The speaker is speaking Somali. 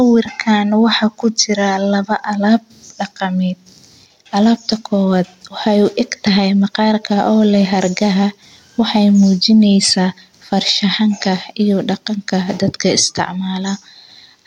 Sawirkan waxaa ku jiraa lawa alab daqameed, alabta kowaad wexey u eggtahay maqarka o leh xargaaha, wexee mujineysaa farshaxanka iyo daqaanka daadka isticmala,